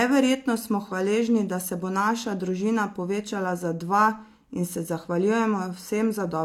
Neverjetno smo hvaležni, da se bo naša družina povečala za dva in se zahvaljujemo vsem za